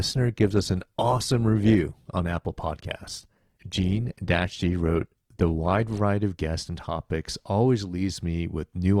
listener gives us an awesome review on Apple Podcasts. Gene G wrote, The wide variety of guests and topics always leaves me with new